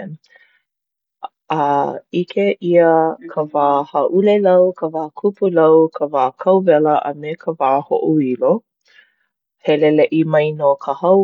A ʻike ʻia ka wā hāʻulelau, ka wā kupulau, ka wā kauwela, a me ka wā hoʻoilo. Heleleʻi mai nō ka hau